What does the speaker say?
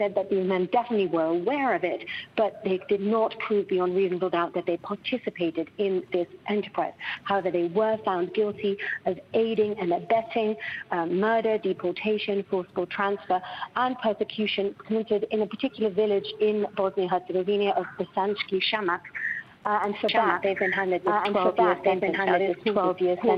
said that these men definitely were aware of it, but they did not prove beyond reasonable doubt that they participated in this enterprise. However, they were found guilty of aiding and abetting um, murder, deportation, forcible transfer, and persecution committed in a particular village in Bosnia-Herzegovina of Bosanski Šamac, uh, and for that, they've been handed this 12-year sentence. Now, this court